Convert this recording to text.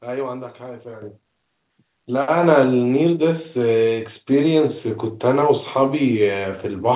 ايوه عندك حق فعلا لا انا النير ديس اكسبيرينس كنت انا واصحابي آه، في البحر